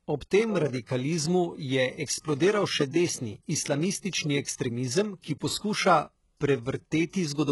Ob tem radikalizmu je eksplodiral še desni, islamistični ekstremizem, ki poskuša prevrteti